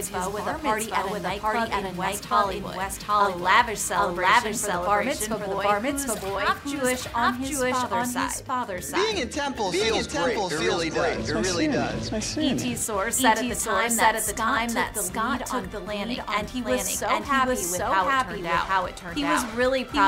his bar mitzvah with a party at a nightclub in West Hollywood. A lavish celebration for the bar mitzvah boy who's half Jewish on his father's side. Being in temple feels great, it really does. It's nice seeing you. ET Source said at the time that Scott took the lead on planning and he was so happy with how it turned out. He